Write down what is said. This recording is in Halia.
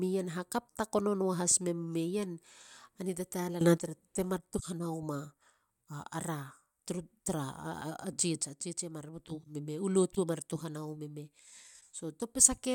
memeien timar tuhana wimara turu lotu. u lotu e mar butu wime. topisa